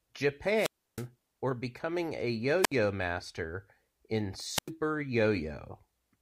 Japan" or becoming a yo-yo master in "Super Yo-Yo".